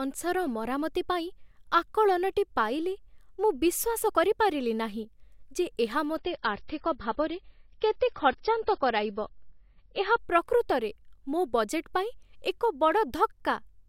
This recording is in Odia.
ଅଂଶର ମରାମତି ପାଇଁ ଆକଳନଟି ପାଇଲି, ମୁଁ ବିଶ୍ୱାସ କରିପାରିଲି ନାହିଁ ଯେ ଏହା ମୋତେ ଆର୍ଥିକ ଭାବରେ କେତେ ଖର୍ଚ୍ଚାନ୍ତ କରାଇବ। ଏହା ପ୍ରକୃତରେ ମୋ ବଜେଟ୍ ପାଇଁ ଏକ ବଡ଼ ଧକ୍କା।